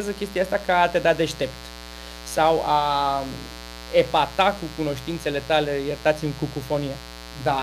chestia asta ca a te da deștept sau a um, epata cu cunoștințele tale, iertați-mi, cu cufonia. Dar